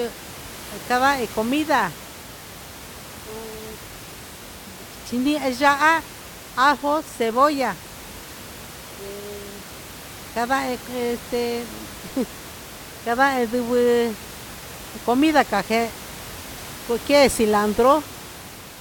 cha javahi comida ti ndihi yaha, ajo, cebolla javahi quitɨ javahi savahi ndivɨ comida caje cua quee cilandro